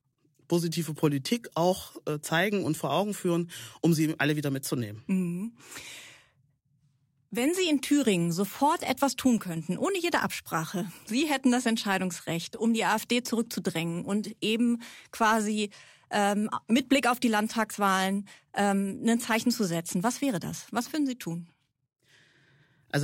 positive Politik auch äh, zeigen und vor Augen führen, um sie alle wieder mitzunehmen. Mhm. Wenn Sie in Thüringen sofort etwas tun könnten, ohne jede Absprache, Sie hätten das Entscheidungsrecht, um die AfD zurückzudrängen und eben quasi ähm, mit Blick auf die Landtagswahlen ähm, ein Zeichen zu setzen. Was wäre das? Was würden Sie tun? Also